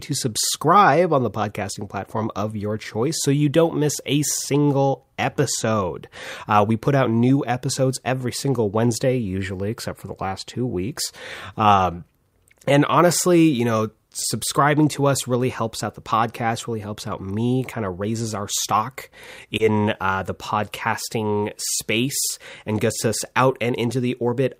to subscribe on the podcasting platform of your choice so you don't miss a single episode. Uh, we put out new episodes every single Wednesday, usually, except for the last two weeks. Um, and honestly, you know, subscribing to us really helps out the podcast, really helps out me, kind of raises our stock in uh, the podcasting space and gets us out and into the orbit